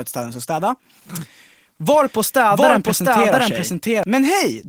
att städaren ska städa. Varpå städaren presenterar sig. Men hej,